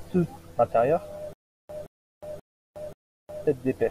te »_Intérieur._» cette dépêche.